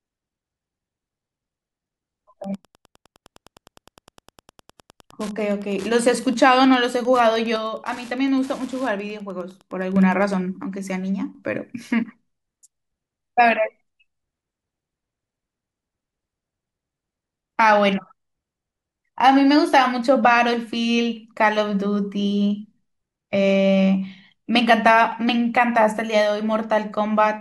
ok, ok, los he escuchado, no los he jugado yo, a mí también me gusta mucho jugar videojuegos, por alguna razón, aunque sea niña, pero, la verdad, ah, bueno, a mí me gustaba mucho Battlefield, Call of Duty, Eh, me encanta, me encanta hasta el día de hoy Mortal Kombat,